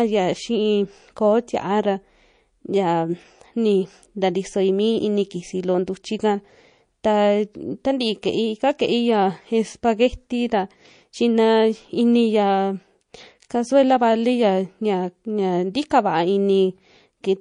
ya xii kóo tia'a ra yan ni ntatisoi mi ini kisi loo ntuchi'ka, taa tantii kei, ika kei ya espaguieti'ta xinaa iniya cazuela vali yia, yia, yia ntika va'a ini ki